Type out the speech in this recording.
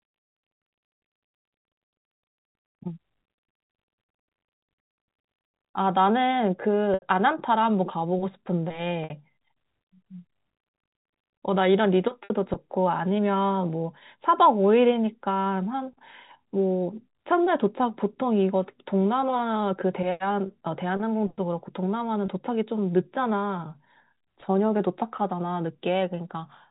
응. 아, 나는 그 아난타라 한번 가보고 싶은데, 어, 나 이런 리조트도 좋고, 아니면 뭐, 4박 5일이니까 한, 뭐, 첫날 도착, 보통 이거 동남아 그 대한, 어, 대한항공도 그렇고, 동남아는 도착이 좀 늦잖아. 저녁에 도착하잖아, 늦게. 그러니까